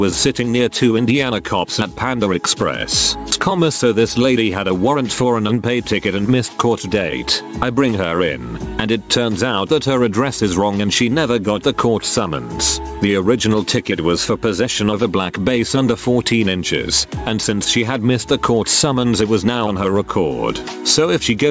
was sitting near two Indiana cops at Panda Express. Commerce so this lady had a warrant for an unpaid ticket and missed court date. I bring her in, and it turns out that her address is wrong and she never got the court summons. The original ticket was for possession of a black bass under 14 inches, and since she had missed the court summons it was now on her record. So if she goes